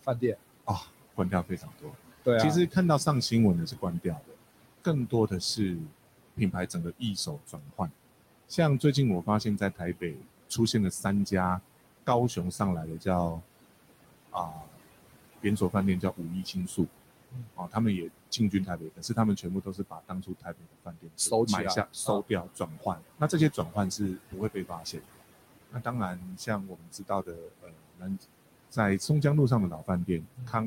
饭店啊，关掉非常多。对，其实看到上新闻的是关掉的，更多的是品牌整个一手转换。像最近我发现，在台北出现了三家高雄上来的叫啊连锁饭店，叫五一星宿。嗯，哦，他们也进军台北，可是他们全部都是把当初台北的饭店收买下、收掉、转换。那这些转换是不会被发现的。那当然，像我们知道的，呃，南在松江路上的老饭店康